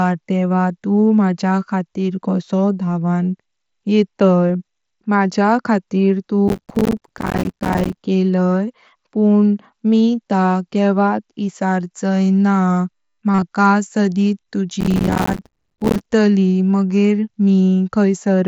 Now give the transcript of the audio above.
तेव्हा तूं माज्या खातीर कासो धांवन येतां। माज्या खातीर तूं खूब काये काये केलां पं मी ता केवट इसारचें ना मका सदीत तुजी याद उतरली मागे मी खैंसराय